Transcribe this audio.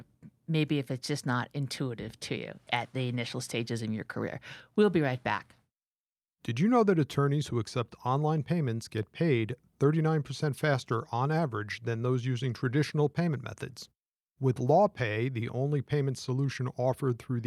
maybe if it's just not intuitive to you at the initial stages in your career. We'll be right back. Did you know that attorneys who accept online payments get paid 39% faster on average than those using traditional payment methods? With LawPay, the only payment solution offered through